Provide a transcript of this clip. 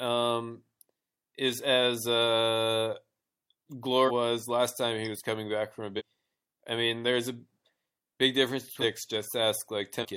um, is as uh, glorious was last time he was coming back from a I mean, there's a big difference 36. Just ask like Tim Duncan,